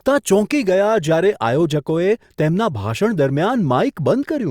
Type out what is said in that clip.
વક્તા ચોંકી ગયા જ્યારે આયોજકોએ તેમના ભાષણ દરમિયાન માઈક બંધ કર્યું.